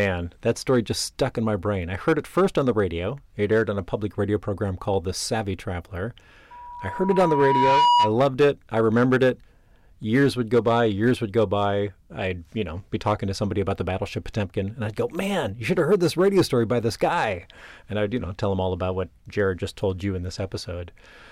Man, that story just stuck in my brain. I heard it first on the radio. It aired on a public radio program called The Savvy Traveler. I heard it on the radio. I loved it. I remembered it years would go by, years would go by. I'd, you know, be talking to somebody about the battleship Potemkin, and I'd go, "Man, you should have heard this radio story by this guy," and I'd, you know, tell him all about what Jared just told you in this episode.